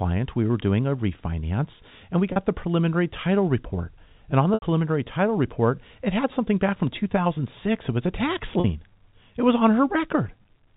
client. We were doing a refinance and we got the preliminary title report. And on the preliminary title report, it had something back from 2006. It was a tax lien. It was on her record.